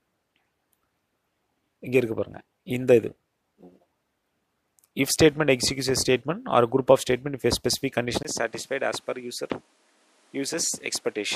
இங்கே இருக்குது பாருங்கள் இந்த இது if statement executes statement or group of statement if specific condition is satisfied as per user uses expectation